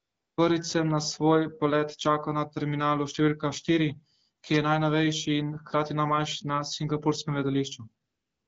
Prvič sem na svoj polet čakal na terminalu številka štiri, ki je najnovejši in hkrati najmanjši na singapurskem letališču.